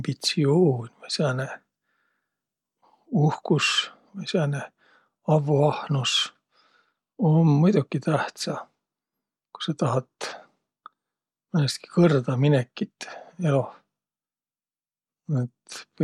Ambitsiuun vai sääne, uhkus vai sääne, avvuahnus om muidoki tähtsä, ku sa tahat määnestki kõrdaminekit eloh. Et